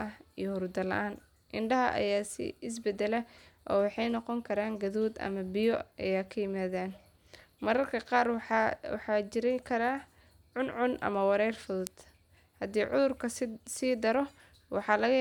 ah, iyo hurdo la’aan. Indhaha ayaa is beddela oo waxay noqon karaan guduud ama biyo ka yimaadaan. Mararka qaar waxaa jiri kara cun cun ama wareer fudud. Haddii cudurka sii daro waxaa laga